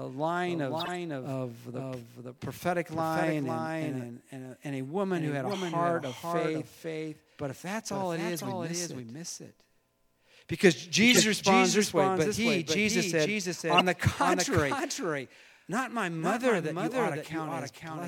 the line of, of the prophetic line and, and, a, and a woman who had a heart of faith. But if that's all it is, we miss it. Because Jesus responds this way, but he, Jesus said, on the contrary, not my mother that you ought to count as blessed,